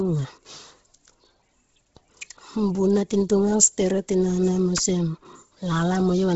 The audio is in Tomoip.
tonga. mbuo na tin tonga steret ena na em lala moyo